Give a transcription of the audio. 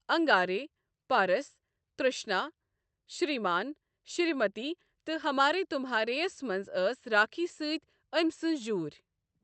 انگارے، پارس، ترشنا، شریمان شریمتی تہٕ ہمارے تمھارے یَس منٛز ٲس راکھی سۭتۍ أمۍ سٕنٛز جوٗرۍ۔